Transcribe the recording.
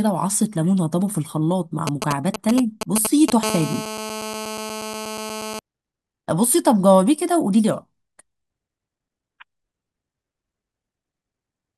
وعصة ليمون وأضربه في الخلاط مع مكعبات تلج بصي تحفة يا لولو بصي طب جربيه كده وقولي لي رأيك